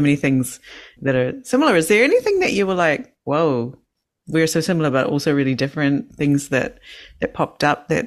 many things that are similar. Is there anything that you were like, "Whoa, we're so similar, but also really different"? Things that that popped up that